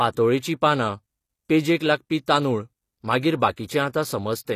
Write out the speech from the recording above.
पातोळेची पानां, पेजेक लागपी तांदूळ, मागीर बाकीचें आतां समज तें